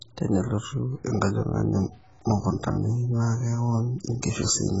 tenelotu enkojongani mukuntani naa kewony inkishu sii